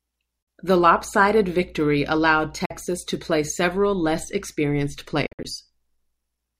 The lopsided victory allowed Texas to play several less-experienced players.